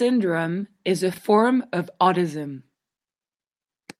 syndrome is a form of autism.